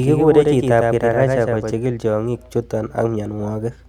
Kikure chitab kirakacha kochikil tiongikchuton ak mionwogik.